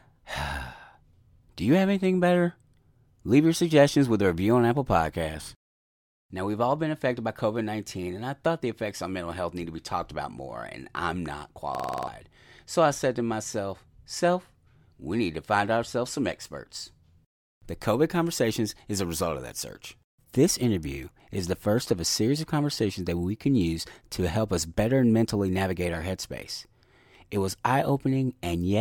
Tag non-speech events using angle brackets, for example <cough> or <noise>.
<sighs> Do you have anything better? Leave your suggestions with a review on Apple Podcasts. Now, we've all been affected by COVID 19, and I thought the effects on mental health need to be talked about more, and I'm not qualified. So I said to myself, Self, we need to find ourselves some experts. The COVID Conversations is a result of that search. This interview is the first of a series of conversations that we can use to help us better mentally navigate our headspace. It was eye opening and